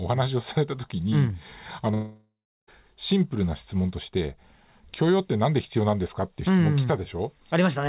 お話をされた時に、あのシンプルな質問として「教養ってなんで必要なんですかって質問来たでしょ、うん、ありました